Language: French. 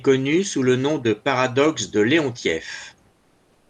connu sous le nom de paradoxe de Leontief.